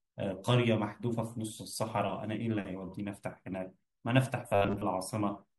آه، قرية محذوفة في نص الصحراء أنا إيه اللي هيوديني أفتح هناك ما نفتح في قلب العاصمة